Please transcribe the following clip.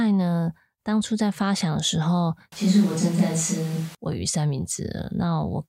呢，当初在发想的时候，其实我正在吃。尾鱼三明治，那我